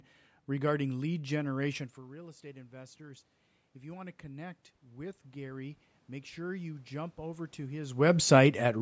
regarding lead generation for real estate investors. If you want to connect with Gary, make sure you jump over to his website at